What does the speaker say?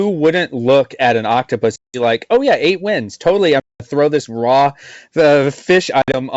wouldn't look at an octopus like, "Oh yeah, eight wins. Totally, I'm to throw this raw uh, fish item